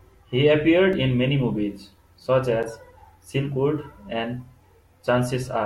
He appeared in many movies, such as "Silkwood" and "Chances